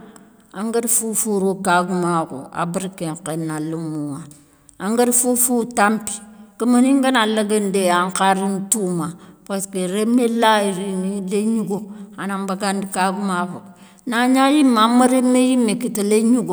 angari fofo ro kagoumakhou aberké nkhéna lémou nŋa, angara fofo tampi, kéméné nguéna léguéndéy ankha rini touma, passka rémé lay rini, lén gnigo ana mbagandi kagoumakhou, nagna yimé ama rémé yimé kita lén gnigo,